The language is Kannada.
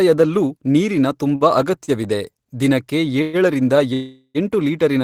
ನೀರಿನ ತುಂಬ ಅಗತ್ಯವಿದೆ, ದಿನಕ್ಕೆ ಏಳರಿಂದ ಎಂಟು ಲೀಟರಿನಷ್ಟು